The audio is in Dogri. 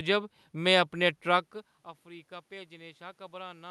मूजब में अपने ट्रक अफ्रीका भेजने शा घाबरना